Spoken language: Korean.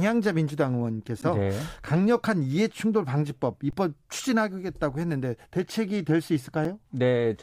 양양자 민주당 의원께서 네. 강력한 이해충돌 방지법 입법 추진하겠다고 했는데 대책이 될 수 있을까요? 네,